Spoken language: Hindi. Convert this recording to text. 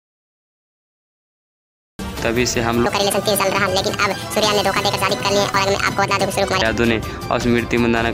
तभी से हम लोग का रिलेशन तीन साल रहा लेकिन अब सूर्या ने धोखा देकर शादी कर ली है और अगर मैं आपको बता दूँ कि सूर्य कुमार यादव ने और स्मृति मंदाना